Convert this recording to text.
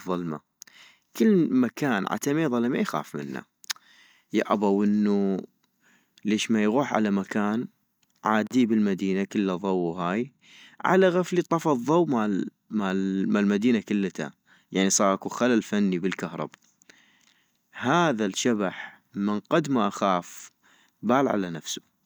الظلمة ، كل مكان عتمي ضلمي يخاف منا ، يابا وانو ليش ما يغوح لمكان عادي بالمدينة كلا ضو وهاي ، على غفلي طفى الضوء مال مدينة كلتا يعني صاغ اكو خلل غني بالكهرب هذا الشبح من قد ما خاف بال على نفسو